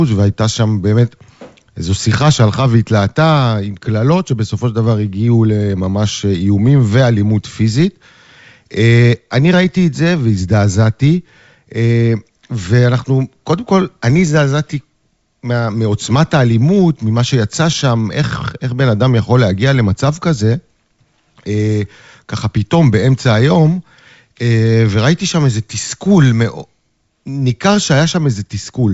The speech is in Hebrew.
והייתה שם באמת איזו שיחה שהלכה והתלהטה עם קללות, שבסופו של דבר הגיעו לממש אה, איומים ואלימות פיזית. אה, אני ראיתי את זה והזדעזעתי, אה, ואנחנו, קודם כל, אני הזדעזעתי מה, מעוצמת האלימות, ממה שיצא שם, איך, איך בן אדם יכול להגיע למצב כזה. ככה פתאום באמצע היום, אה, וראיתי שם איזה תסכול, ניכר שהיה שם איזה תסכול.